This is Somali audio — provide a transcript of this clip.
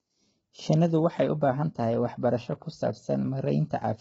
Shinnidu waxay u baahan tahay waxbarasho ku saabsan maaraynta